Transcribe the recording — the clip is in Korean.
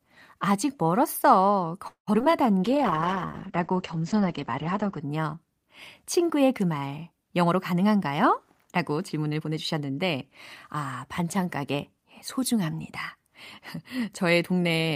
아직 멀었어. 걸음마 단계야. 라고 겸손하게 말을 하더군요. 친구의 그 말, 영어로 가능한가요? 라고 질문을 보내주셨는데, 아, 반찬가게 소중합니다. 저의 동네